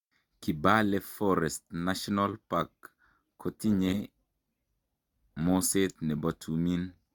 Kibale Forest National Park ko tinyie moset ne bo tumin.